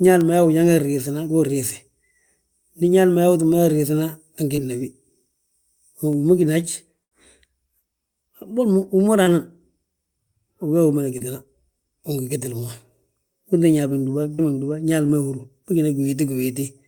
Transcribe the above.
Ñaali ma yaa ujanga griiŧina, gu unriiŧi. Ndi Ñaali ma yaa uu tti mada griiŧina, angédna wi, wo wi ma gínaaj. Boli mo wi ma raa nan, ugee wi mada gitina, win gi gitili mo, wee tan nyaa be gdúba, gee ma gdúba Ñaali ma hi húru. Bâgina giwiiti giwiiti,